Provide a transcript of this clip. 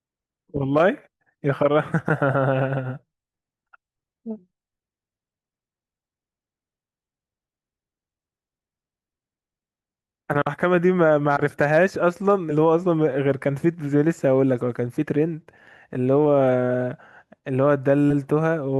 والله يا خرا انا المحكمه دي ما ما عرفتهاش اصلا اللي هو اصلا غير كان في زي لسه هقول لك هو كان في ترند اللي هو اللي هو دللتها وهو